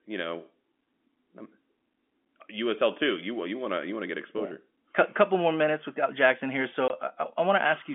you know, USL um, two, you you want to you want to get exposure. A C- couple more minutes without Jackson here, so uh, I, I want to ask you,